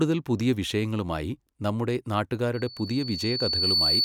കൂടുതൽ പുതിയ വിഷയങ്ങളുമായി, നമ്മുടെ നാട്ടുകാരുടെ പുതിയ വിജയകഥളുമായി